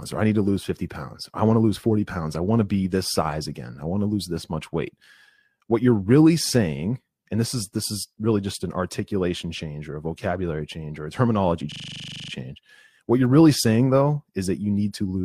or I need to lose 50 pounds. I want to lose 40 pounds. I want to be this size again. I want to lose this much weight. What you're really saying, and this is this is really just an articulation change or a vocabulary change or a terminology change. What you're really saying though is that you need to